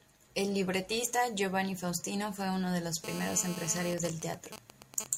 El libretista Giovanni Faustino fue uno de los primeros empresarios del teatro.